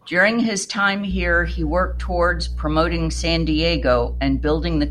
During his time here, he worked towards promoting San Diego and building the